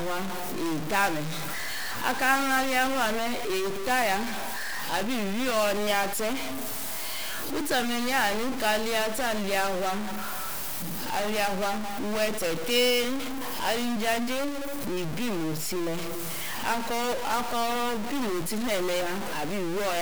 yafua eita me. Akaa yaa aliyafua ame eita ya. a bu- iwior ni yatche. Yutecha me’ ne yi aha ni ki yatche a li yafua. aliya fua, ali ya fua kuu we’ etse tei. A li injajei ni bi motsi meme ya, abi woor